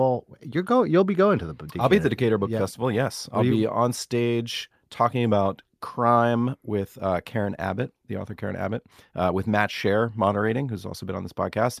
You're go, you'll be going to the Decatur. I'll be at the Decatur Book Festival, yes. I'll you- be on stage talking about crime with uh, Karen Abbott, the author Karen Abbott, uh, with Matt Scher moderating, who's also been on this podcast.